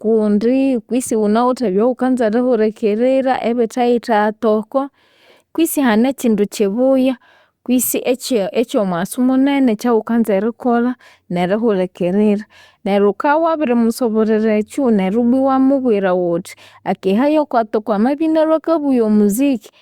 kundi kwisi ghunawithe ebyaghukanza erihulikirira ebithayithagha toko, kwisi hane ekyindu kyibuya kwisi ekyomughasu munene ekyaghukanza erikolha nerihulikirira. Neryo ghukabya wabirimusoborera ekyu neribwa iwamubwira ghuthi akehaye okwatoko, amabya inalhwe akabuya omuziki,